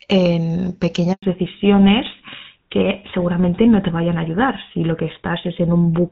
en pequeñas decisiones que seguramente no te vayan a ayudar si lo que estás es en un